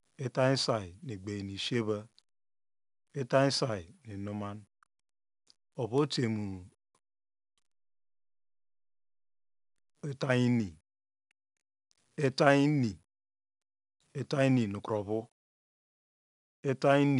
itany sai nu egbem nu ishiaa itany sai nu inuman ovu teni itany ini itany ini itany ini itany nukru ove itany ini